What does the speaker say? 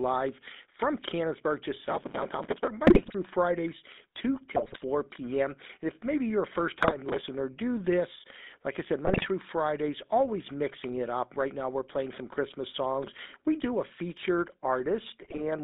live from Canonsburg, just south of downtown Pittsburgh, Monday through Fridays, 2 till 4 p.m. And if maybe you're a first time listener, do this. Like I said, Monday through Fridays, always mixing it up. Right now, we're playing some Christmas songs. We do a featured artist, and